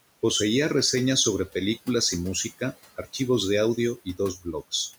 Poseía reseñas sobre películas y música, archivos de audio y dos "blogs".